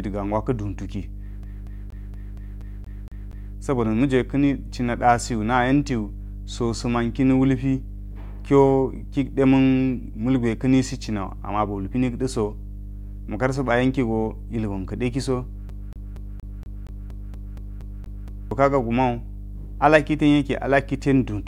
gaa gwa ka duu tuki. Sabo na̱ magwe ka̱ni cina da̱siwu na yenti wu so sa̱ man ki na̱ wulpi kiwi kikɗe mati malgwe ka̱ nisi cinawu aba̱ wulpi nak ɗa̱so tan kar sa̱ ba̱ yenkigo ilgon ka̱ɗe kigo kaga gumawu a lakki ten duu